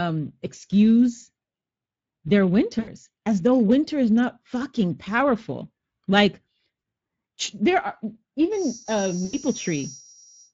um, excuse their winters as though winter is not fucking powerful. Like there are even a maple tree